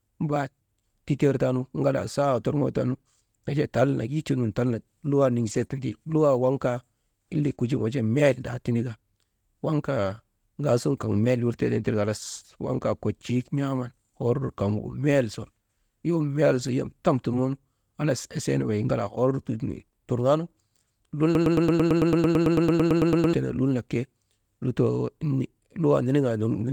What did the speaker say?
bat witer taanu ŋalaa saa torŋoo taanu, «hesitation» yitii nun tal nak luwaa niŋser tindi, luwaa waŋ kaa ile kogin wujaa meldaa tindi, waŋkaa ŋaasuŋgu mel wir tee tiŋ waŋ kaa koctuu n̰aaman hor kaŋgu mel sun yom mel sun yom tam turŋoonu, halas esee nu wey ŋalaa «hesitation» hor turŋaanu, lul tenee lutoo luwaa niniŋaa nurŋas